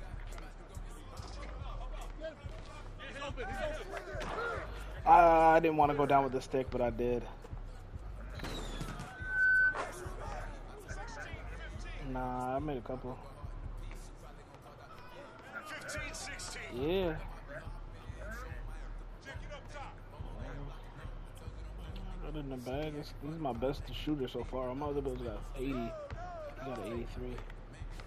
I, didn't want to go down with the stick, but I did. Nah, I made a couple. yeah. Check it up top. Not in the bag, this, this is my best shooter so far. My other bill's got 80. He got an 83.